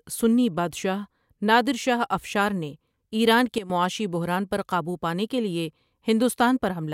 سنی بادشاہ Nadir Shah Afshar نے Iran کے معاشی بحران پر قابو پانے کے لیے ہندوستان پر حملہ